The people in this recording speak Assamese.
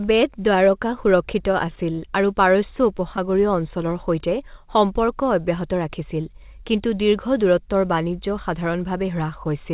বেট দ্বাৰকা সুৰক্ষিত আছিল আৰু পাৰস্য উপসাগৰীয় অঞ্চলৰ সৈতে সম্পৰ্ক অব্যাহত ৰাখিছিল, কিন্তু দীৰ্ঘ দূৰত্বৰ বাণিজ্য সাধাৰণভাৱে হ্ৰাস হৈছিল।